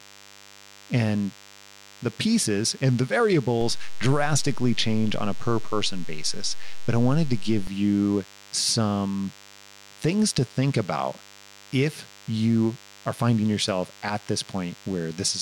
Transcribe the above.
And the pieces and the variables drastically change on a per person basis. But I wanted to give you some things to think about if you are finding yourself at this point where this is